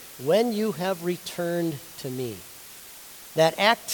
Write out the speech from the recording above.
When you have returned to me. That activity